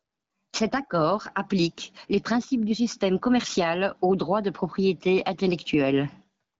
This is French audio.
Cet accord applique les principes du système commercial aux droits de propriété intellectuelle.